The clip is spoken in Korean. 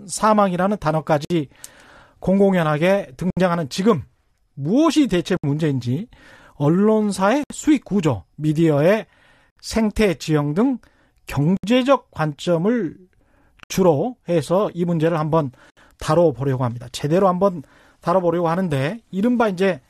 사망이라는 단어까지 공공연하게 등장하는 지금 무엇이 대체 문제인지 언론사의 수익 구조, 미디어의 생태 지형 등 경제적 관점을 주로 해서 이 문제를 한번 다뤄보려고 합니다. 제대로 한번 다뤄보려고 하는데 이른바 이제